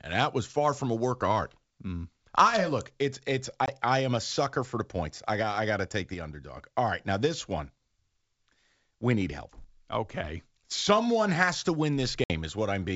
and that was far from a work of art. Mm. I look, it's it's I, I am a sucker for the points. I got I gotta take the underdog. All right, now this one. We need help. Okay. Someone has to win this game, is what I'm being